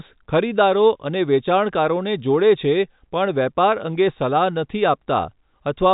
ખરીદદારો અને વેચાણકારોને જોડે છે પણ વેપાર અંગે સલાહ નથી આપતા અથવા